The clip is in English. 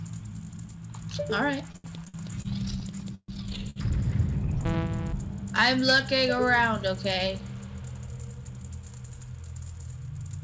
Alright. I'm looking around, okay?